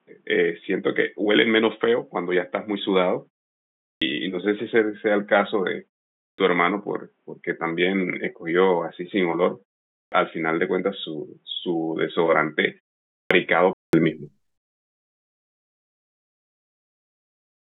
eh, siento que huelen menos feo cuando ya estás muy sudado y no sé si ese sea el caso de, tu hermano por, porque también escogió así sin olor al final de cuentas su, su desodorante fabricado por él mismo.